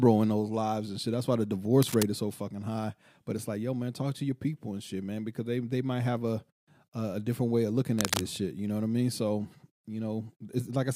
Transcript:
in those lives and shit that's why the divorce rate is so fucking high but it's like yo man talk to your people and shit man because they they might have a a different way of looking at yeah. this shit you know what i mean so you know like i